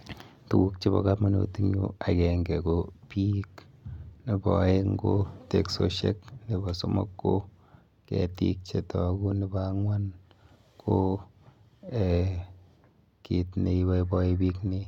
Tuguk chepo komonut eng yu, akenke ko biik. Nepo aeng ko teksoshek, nepo somok ko ketik chetoku, nepo ang'wan ko eh kit neiboiboi biik